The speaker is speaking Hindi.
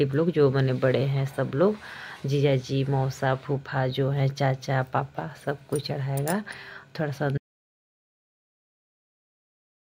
लोग जो बने बड़े हैं सब लोग जीजा जी मौसा फूफा जो हैं चाचा पापा सब कुछ चढ़ाएगा थोड़ा सा अंधेरा